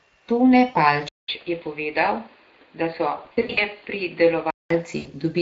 Tone Palčič je povedal, da so trije pridelovalci